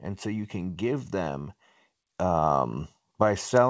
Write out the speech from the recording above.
And so you can give them um, by selling